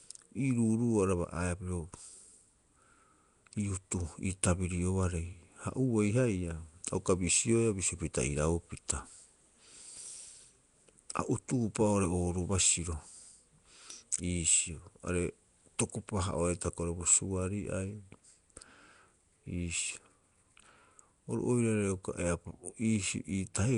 Ii ruuru'uo araba'aeaa piro youth ii tabirioarei, ha uei haia, a uka bisioea bisio pita iraupita. A utuhupa oo'ore ooru basiro iisio, are itokopa- haa'oeaa hitaka oo'ore bo suri'ai iisio. Oru oira iisii ii tahiroo